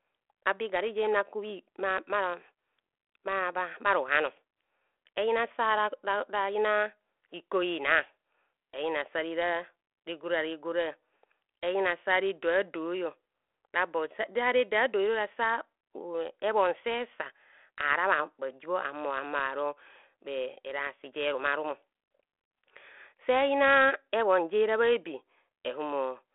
rabo igara jem ra kubhi bha bha bha rohano eyina saro ra reyina iko ina eyina sa re ra regora regora eyina sa reda doior rabo sa ja reda doi ora sa ehm ebhon se sa aran majibho mmahumo aron e erasi je rumarumo se yina ebbon jera bha ebi ehumo